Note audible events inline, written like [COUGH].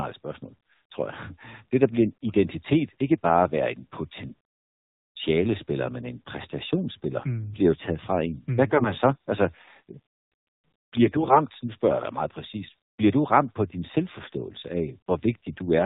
snart et spørgsmål, tror jeg. [LAUGHS] Det, der bliver en identitet, ikke bare at være en spiller, men en præstationsspiller, mm. bliver jo taget fra en. Mm. Hvad gør man så? Altså, bliver du ramt, nu spørger jeg dig meget præcist, bliver du ramt på din selvforståelse af, hvor vigtig du er